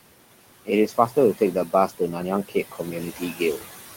it is faster to take the bus to Nanyang Khek Community Guild